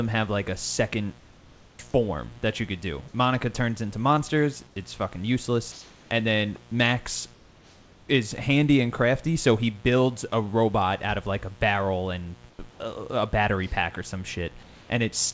them have like a second form that you could do. Monica turns into monsters, it's fucking useless, and then Max is handy and crafty, so he builds a robot out of like a barrel and uh, a battery pack or some shit. And it's